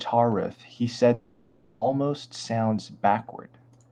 guitar riff he said "almost sounds backward".